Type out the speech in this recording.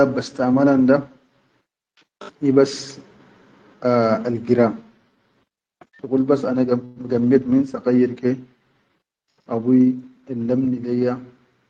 gaid bastaʼamalan da hibas al gira, shugul bas ana gammet min sakayyir ke abuyi allam ni leya